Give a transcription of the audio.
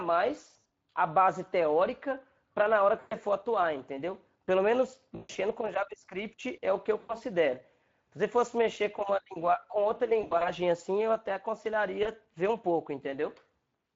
mais a base teórica para na hora que for atuar, entendeu? Pelo menos mexendo com JavaScript é o que eu considero. Se você fosse mexer com uma lingua- com outra linguagem assim, eu até aconselharia ver um pouco, entendeu?